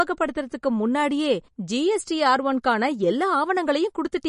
ஞாபகப்படுத்துறதுக்கு முன்னாடியே ஜிஎஸ்டிஆர்- ஒன்னுக்கான எல்லா ஆவணங்களையும் குடுத்துட்டீங்களே!